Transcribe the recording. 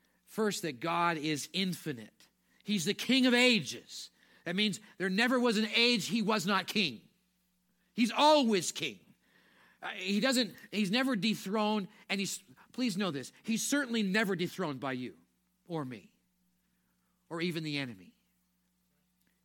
First, that God is infinite, He's the King of ages. That means there never was an age He was not King, He's always King. Uh, he doesn't, He's never dethroned, and He's, please know this, He's certainly never dethroned by you or me or even the enemy.